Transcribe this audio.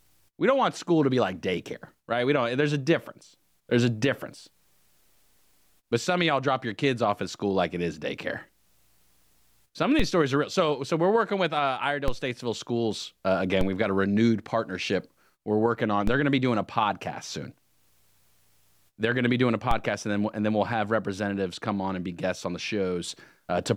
We don't want school to be like daycare, right? We don't, there's a difference. There's a difference. But some of y'all drop your kids off at school like it is daycare. Some of these stories are real. So, so we're working with uh, Iredell Statesville Schools uh, again. We've got a renewed partnership we're working on. They're going to be doing a podcast soon. They're going to be doing a podcast, and then and then we'll have representatives come on and be guests on the shows uh, to